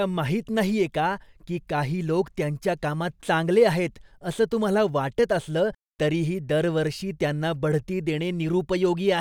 माहीत नाहीये का की काही लोक त्यांच्या कामात चांगले आहेत असं तुम्हाला वाटत असलं तरीही दरवर्षी त्यांना बढती देणे निरुपयोगी